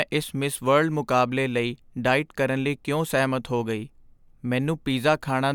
ਇਸ miss world ਮੁਕਾਬਲੇ ਲਈ ਡਾਈਟ ਕਰਨ ਲਈ ਕਿਉਂ ਸਹਿਮਤ ਹੋ ਗਈ। ਮੈਨੂੰ ਪੀਜ਼ਾ ਖਾਣਾ